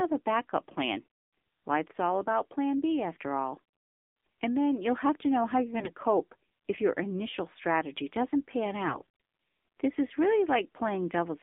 have a backup plan. Life's all about plan B, after all. And then you'll have to know how you're going to cope if your initial strategy doesn't pan out. This is really like playing devil's